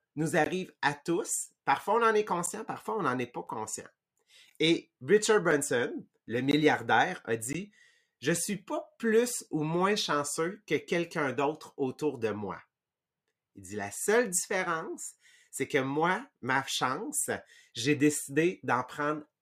nous arrive à tous. Parfois, on en est conscient, parfois, on n'en est pas conscient. Et Richard Branson, le milliardaire, a dit, je suis pas plus ou moins chanceux que quelqu'un d'autre autour de moi. Il dit, la seule différence, c'est que moi, ma chance, j'ai décidé d'en prendre